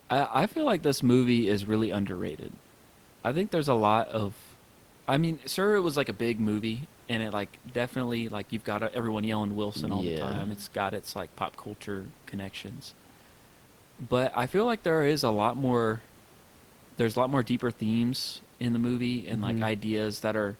I I feel like this movie is really underrated. I think there's a lot of I mean, sure it was like a big movie and it like definitely like you've got uh, everyone yelling Wilson all yeah. the time. It's got its like pop culture connections. But I feel like there is a lot more there's a lot more deeper themes in the movie and mm-hmm. like ideas that are